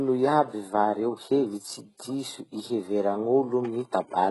Ino iaby va reo hevitsy diso iheveragn'olo gny tabalaky?